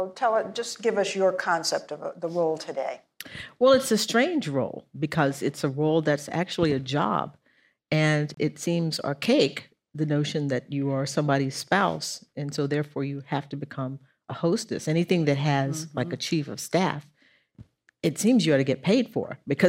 Well, tell it, just give us your concept of uh, the role today. Well, it's a strange role because it's a role that's actually a job. And it seems archaic, the notion that you are somebody's spouse. And so, therefore, you have to become a hostess. Anything that has mm-hmm. like a chief of staff it seems you ought to get paid for because